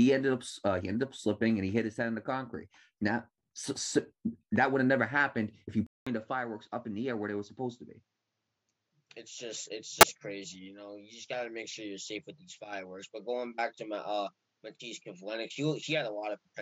He ended up uh, he ended up slipping and he hit his head in the concrete. Now so, so, that would have never happened if you pointed the fireworks up in the air where they were supposed to be it's just it's just crazy. You know, you just got to make sure you're safe with these fireworks. But going back to my uh Matiss Kivlenieks, he he had a lot of